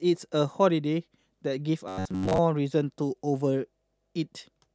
it's a holiday that gives us more reason to overeat